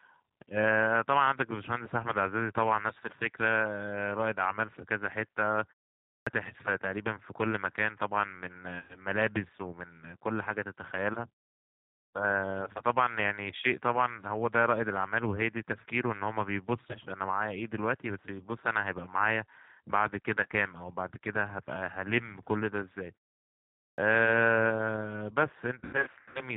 آه، طبعا عندك الباشمهندس أحمد عزازي طبعا نفس الفكرة آه، رائد أعمال في كذا حتة فاتح في تقريبا في كل مكان طبعا من آه، ملابس ومن كل حاجة تتخيلها آه، فطبعا يعني شيء طبعا هو ده رائد الاعمال وهي دي تفكيره ان هو ما بيبصش انا معايا ايه دلوقتي بس بيبص انا هيبقى معايا بعد كده كام او بعد كده هبقى هلم كل ده ازاي أه بس انت شايف كلامي